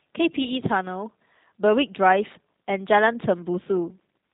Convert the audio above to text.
K P E Tunnel Berwick Drive and Jalan Tembusu